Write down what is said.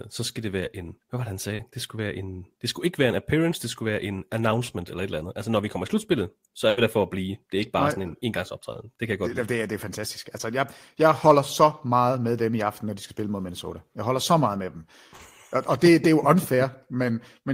så skal det være en, hvad var det han sagde? Det skulle, være en, det skulle ikke være en appearance, det skulle være en announcement eller et eller andet. Altså når vi kommer til slutspillet, så er vi der for at blive. Det er ikke bare Nej. sådan en engangsoptræden. Det kan jeg godt det, det, er, det er fantastisk. Altså jeg, jeg holder så meget med dem i aften, når de skal spille mod Minnesota. Jeg holder så meget med dem. Og, og det, det er jo unfair, men, men